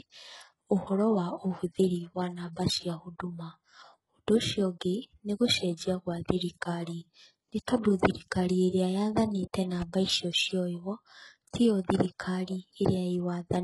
ũhoro wa ũhũthĩri wa namba cia Huduma, ũndũ ũcio ũngĩ nĩ gũcenjia gwa thirikari nĩ tondũ thirikari ĩrĩa yathanĩte namba icio cioyũo tiyo thirikari ĩrĩa ĩ wathani-inĩ